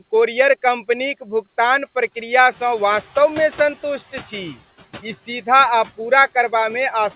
Courier कम्पनीक भुगतान प्रक्रियासँ वास्तवमे सन्तुष्ट छी। ई सीधा आ पूरा करबामे